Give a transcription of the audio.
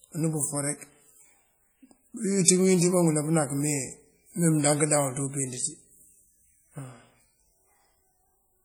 Unú këfáa rek, ţí mëwín ţí bawul pënak këmee ne mëndaŋ këndaŋul ţí umpíiţ ţí.